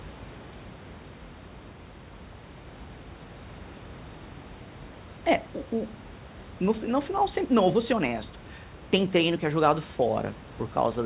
É, o, No, no final, sempre, não, eu vou ser honesto. Tem treino que é jogado fora por causa